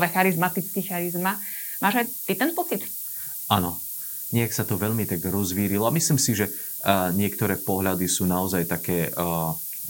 charizmatický charizma. Máš aj ty ten pocit? Áno. Niek sa to veľmi tak rozvírilo a myslím si, že e, niektoré pohľady sú naozaj také e,